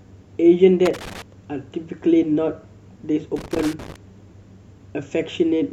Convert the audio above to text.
Asian dad are typically not this open affectionate